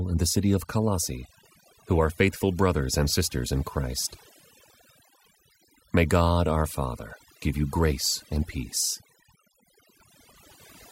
in the city of Colossae, who are faithful brothers and sisters in Christ. May God our Father give you grace and peace.